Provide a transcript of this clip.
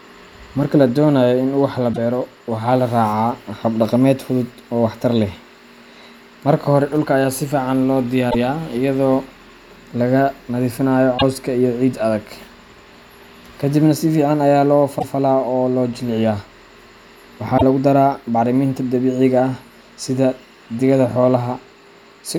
, marka la doonayo in ubax la beero, waxaa la raacaa hab dhaqameed fudud oo waxtar leh. Marka hore, dhulka ayaa si fiican loo diyaariyaa iyadoo laga nadiifiyo cawska iyo ciid adag, kadibna si fiican ayaa loo falfalaa oo loo jilciyaa. Waxaa lagu daraa bacriminta dabiiciga ah sida digada xoolaha si